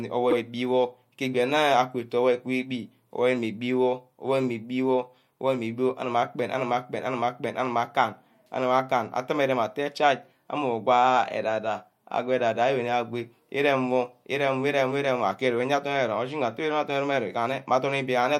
nni owoi igbi wor ke ereneh akpet owoi ibibi, oyoi ibi wor, owoi ni ibi wor, owói ni ibi aguma kpen, aguma kpen, aguma akan, eteme rum atteh chai omu gwa edeh-deh, agwa edeh deh wir agwe eremo-eremor ageed ari iye awini adirn ero-rome. Ashigine atteh adorn ero-rome ire, anep mmeh adorn ibi, anor